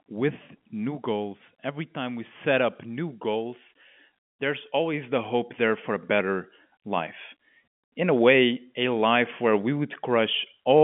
with new goals, every time we set up new goals, there's always the hope there for a better life. In a way, a life where we would crush